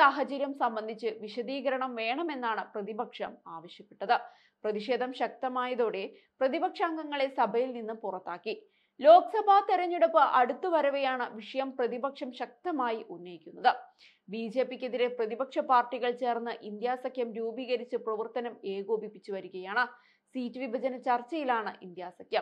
സാഹചര്യം സംബന്ധിച്ച് വിശദീകരണം വേണമെന്നാണ് പ്രതിപക്ഷം ആവശ്യപ്പെട്ടത് പ്രതിഷേധം ശക്തമായതോടെ പ്രതിപക്ഷാംഗങ്ങളെ സഭയിൽ നിന്ന് പുറത്താക്കി ലോക്സഭാ തെരഞ്ഞെടുപ്പ് അടുത്തു വരവെയാണ് വിഷയം പ്രതിപക്ഷം ശക്തമായി ഉന്നയിക്കുന്നത് ബി ജെ പിക്കെതിരെ പ്രതിപക്ഷ പാർട്ടികൾ ചേർന്ന് ഇന്ത്യ സഖ്യം രൂപീകരിച്ച് പ്രവർത്തനം ഏകോപിപ്പിച്ചു വരികയാണ് സീറ്റ് വിഭജന ചർച്ചയിലാണ് ഇന്ത്യ സഖ്യം